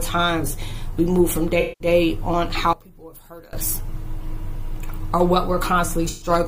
times we move from day day on how people have hurt us or what we're constantly struggling